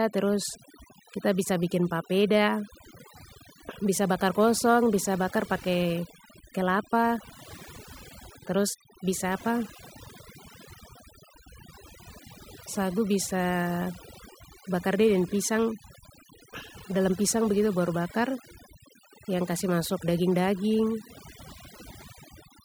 terus kita bisa bikin papeda, bisa bakar kosong bisa bakar pake kelapa. Terus, bisa sagu bisa, bakar de deng pisang, dalam pisang begitu baru bakar, yang kasih masuk daging daging